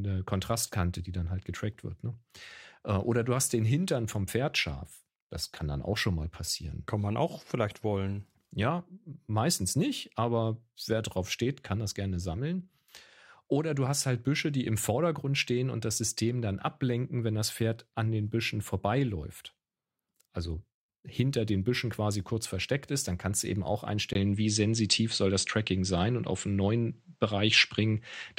eine Kontrastkante, die dann halt getrackt wird. Ne? Äh, oder du hast den Hintern vom Pferd scharf. Das kann dann auch schon mal passieren. Kann man auch vielleicht wollen. Ja, meistens nicht, aber wer drauf steht, kann das gerne sammeln. Oder du hast halt Büsche, die im Vordergrund stehen und das System dann ablenken, wenn das Pferd an den Büschen vorbeiläuft. Also hinter den Büschen quasi kurz versteckt ist, dann kannst du eben auch einstellen, wie sensitiv soll das Tracking sein und auf einen neuen Bereich springen.